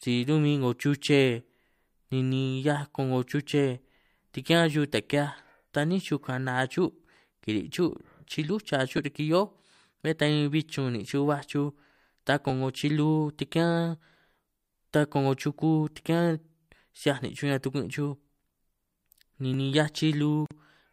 Si ru'min 'ngo chuche, ninin 'hiaj ko'ngo chuche tikián chu taj ki'hiaj taní chuj kana chú', kiri' chú' chilú cha chú' riki hioó bé ta huin bin chun nin' chuj baj chuj, ta ko'ngo chilu tikián, ta ko'ngo chuku tikían, si 'hiaj nin' chuj riñan tukwi' chuj, ninin 'hiaj chilu,